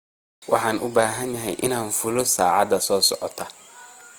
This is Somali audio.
Waxaan u baahanahay inaan fuulo saacada soo socota